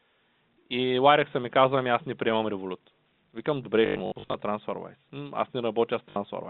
И Wirex ми казва, ами аз не приемам револют. Викам, добре, ще му пусна TransferWise. М- аз не работя с TransferWise.